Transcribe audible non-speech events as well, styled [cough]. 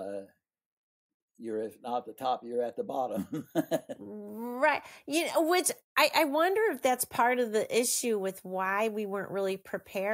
uh, you're not the top. You're at the bottom. [laughs] right. You know, which I, I wonder if that's part of the issue with why we weren't really prepared